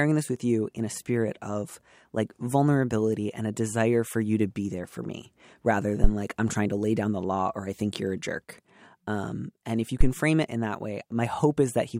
this with you in a spirit of like vulnerability and a desire for you to be there for me rather than like I'm trying to lay down the law or I think you're a jerk. Um, and if you can frame it in that way, my hope is that he